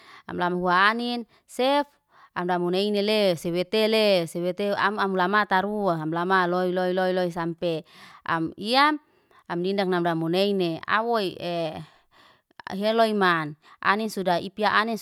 am lama hua anin sef, amdamuneini lese seweteles. Sewete am am lamataruaa, ham lama loy loy loy loy sampe am iam. Am dindagang amu neine awoy ee heloy man ani suda ipia anis